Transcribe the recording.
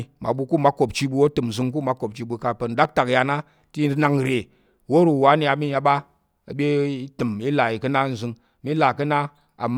mmaɓu ká̱ umakupchi ɓu kang o təm nzəng ká̱ ummakopchi ɓu kang pa̱ nɗaktak ya na te i nak nre pa̱ wor uwani á ɓa, i ɓa i təm nzəng i là ká̱ na amma